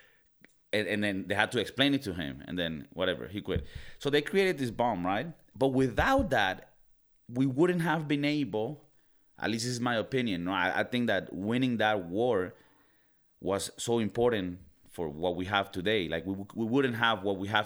and, and then they had to explain it to him and then whatever he quit so they created this bomb right but without that we wouldn't have been able, at least this is my opinion. No, I, I think that winning that war was so important for what we have today. Like we, we wouldn't have what we have